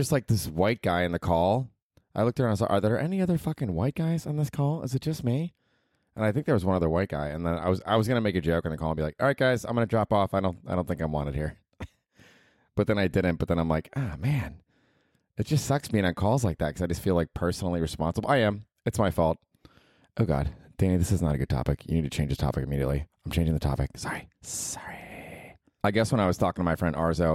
just like this white guy in the call. I looked around and I was like, are there any other fucking white guys on this call? Is it just me? And I think there was one other white guy. And then I was I was gonna make a joke in the call and be like, all right guys, I'm gonna drop off. I don't I don't think I'm wanted here. but then I didn't. But then I'm like, ah oh, man, it just sucks being on calls like that because I just feel like personally responsible. I am. It's my fault. Oh God, Danny, this is not a good topic. You need to change the topic immediately. I'm changing the topic. Sorry. Sorry. I guess when I was talking to my friend Arzo